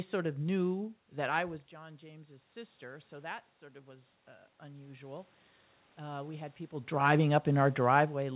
sort of knew that I was John James's sister. So that sort of was uh, unusual. Uh, we had people driving up in our driveway